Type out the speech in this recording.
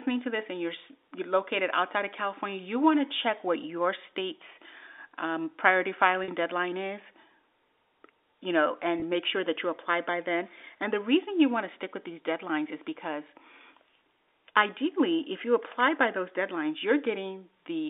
listening to this and you're, you're located outside of California, you want to check what your state's um, priority filing deadline is you know, and make sure that you apply by then. And the reason you want to stick with these deadlines is because ideally, if you apply by those deadlines, you're getting the